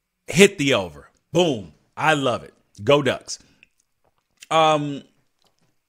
hit the over. Boom. I love it. Go Ducks. Um,